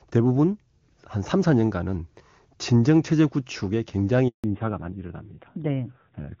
대부분 한 3, 4년간은 진정 체제 구축에 굉장히 인사가 많이 일어납니다. 네. 예,